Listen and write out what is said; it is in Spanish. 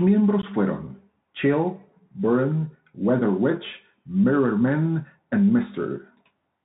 miembros fueron: Chill, Burn, Weather Witch, Mirror-Man, and Mr.